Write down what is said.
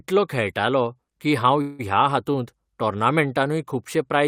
इतलो खेळटालो की हांव ह्या हातूंत टॉर्नमेन्टानूय खुबशे